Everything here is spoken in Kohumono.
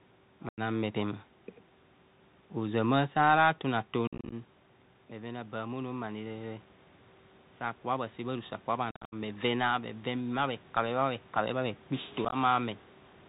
bha hab bepem. Athunatun bheven a ba abhahumono sa bhakubho bhese bharoso bhanang bheven bhaekabhe bhaekabhe about bce a humono.